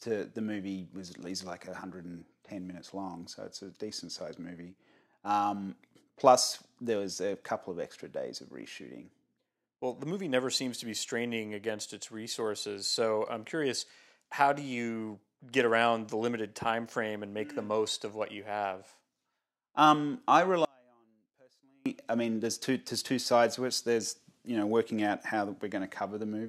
to the movie was at least like hundred and ten minutes long, so it's a decent sized movie. Um, plus, there was a couple of extra days of reshooting. Well, the movie never seems to be straining against its resources. So I'm curious, how do you get around the limited time frame and make the mm. most of what you have? Um, I rely I mean, there's two there's two sides to it. There's you know working out how we're going to cover the movie,